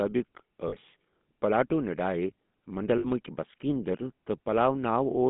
مُطٲبق ٲسۍ پلاو ٹونڈایی منڈلمٕکۍ بسکیٖن در تہٕ پلاو ناو اوس